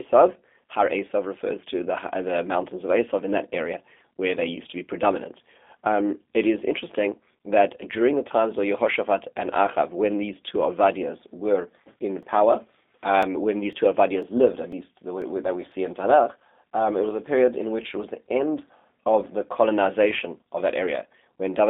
Esav refers to the, the mountains of Esav in that area where they used to be predominant. Um, it is interesting that during the times of Yehoshaphat and Achav, when these two Avadias were in power, um, when these two avadias lived, at least the, that we see in Tanakh, um, it was a period in which it was the end of the colonization of that area. When David